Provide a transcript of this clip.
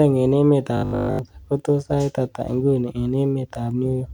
oeng' en emeet ab ufaranza ko tos sait ata inguni en emeet ab new york